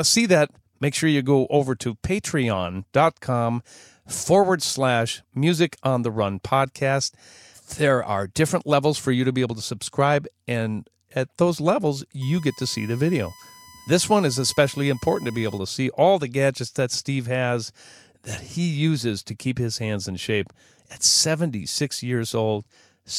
to see that, make sure you go over to patreon.com forward slash music on the run podcast. There are different levels for you to be able to subscribe, and at those levels, you get to see the video. This one is especially important to be able to see all the gadgets that Steve has that he uses to keep his hands in shape at 76 years old,